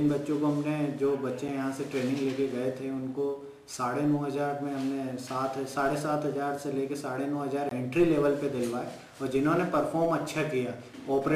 बच्चों को हमने जो बच्चे यहाँ से ट्रेनिंग लेके गए थे उनको साढ़े नौ हज़ार में हमने सात साढ़े सात हज़ार से लेके साढ़े नौ हज़ार एंट्री लेवल पे दिलवाए और जिन्होंने परफॉर्म अच्छा किया ऑपरेटर